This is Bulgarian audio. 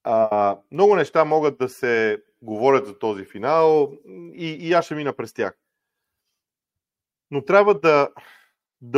а, много неща могат да се говорят за този финал и, и аз ще мина през тях. Но трябва да, да